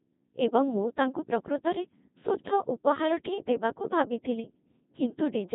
ଏବଂ ମୁଁ ତାଙ୍କୁ ପ୍ରକୃତରେ ଶୁଦ୍ଧ ଉପହାରଟିଏ ଦେବାକୁ ଭାବିଥିଲି। କିନ୍ତୁ